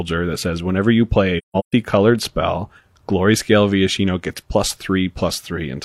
soldier that says whenever you play a multicolored spell, Glory Scale Viashino gets plus 3 plus 3 until